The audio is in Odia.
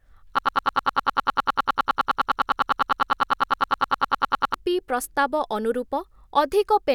ପ୍ରସ୍ତାବ ଅନୁରୂପ ଅଧିକ